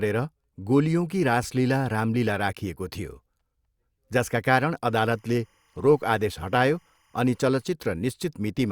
गरेर गोलियों की रासलीला रामलीला राखिएको थियो, जसका कारण अदालतले रोक आदेश हटायो अनि चलचित्र निश्चित मितिमा